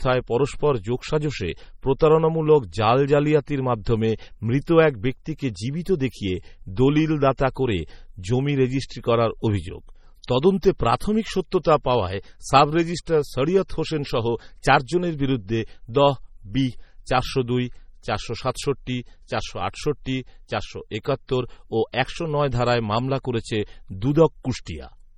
পরস্পর যোগসাজসে প্রতারণামূলক জাল জালিয়াতির মাধ্যমে মৃত এক ব্যক্তিকে জীবিত দেখিয়ে দলিল দাতা করে জমি রেজিষ্ট্রি করার অভিযোগ। তদন্তে প্রাথমিক সত্যতা পাওয়ায় সাব রেজিষ্ট্রার শরিয়ত হোসেনসহ চার জনের বিরুদ্ধে দ বি চারশো দুই চারশো সাতষট্টি চারশো আটষট্টি চারশো একাত্তর ও একশো নয় ধারায় মামলা করেছে দুদক কুষ্টিয়া